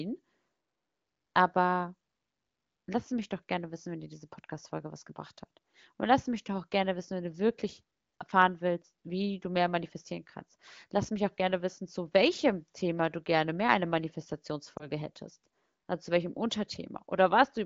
Aber lass mich doch gerne wissen, wenn dir diese Podcast-Folge was gebracht hat. Und lass mich doch auch gerne wissen, wenn du wirklich erfahren willst, wie du mehr manifestieren kannst. Lass mich auch gerne wissen, zu welchem Thema du gerne mehr eine Manifestationsfolge hättest. Also zu welchem Unterthema oder was du